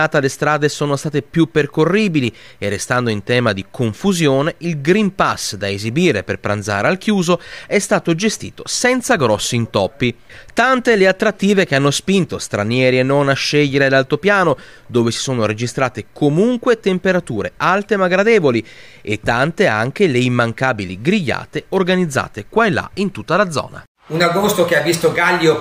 le strade sono state più percorribili e restando in tema di confusione, il Green Pass da esibire per pranzare al chiuso è stato gestito senza grossi intoppi. Tante le attrattive che hanno spinto stranieri e non a scegliere l'altopiano, dove si sono registrate comunque temperature alte ma gradevoli e tante anche le immancabili grigliate organizzate qua e là in tutta la zona. Un agosto che ha visto Gallio